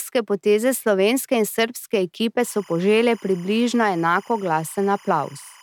poteze slovenske in srbske ekipe so požele približno enako glasen aplavz.